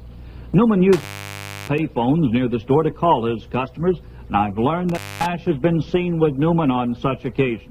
Newman uses payphones near the store to call his customers and I've learned Ash has been seen with Newman on such occasions.